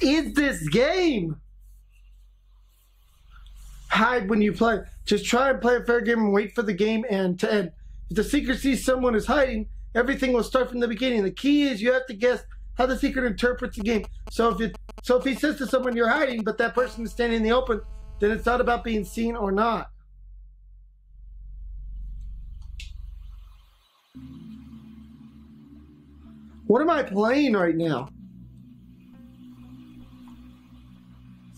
is this game? Hide when you play. Just try and play a fair game and wait for the game to end. If the secret sees someone is hiding, everything will start from the beginning. The key is you have to guess how the secret interprets the game. So if you so if he says to someone you're hiding, but that person is standing in the open, then it's not about being seen or not. What am I playing right now?